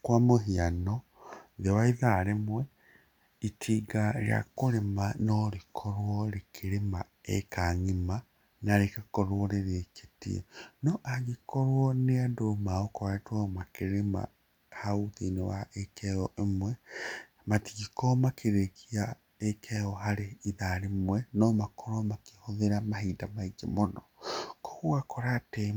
Kwa mũhiano thĩ wa ĩthaa rĩmwe ĩtinga rĩa kũrĩma norĩkorwo rĩkĩrĩma ĩka ng'ima na rĩgakorwo rĩrĩkĩtie. No angĩkorwo nĩ andũ megũkorwo makĩrĩma hau thĩiniĩ wa ĩka ĩyo ĩmwe matingikorwo makĩrĩkia ĩka ĩyo harĩ ĩtha rĩmwe nomakorwo makĩhũthĩra mahinda maingĩ mũno. Koguo ũgakora atĩ